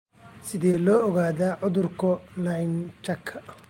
Sidee loo ogaadaa cudurka Lynchka?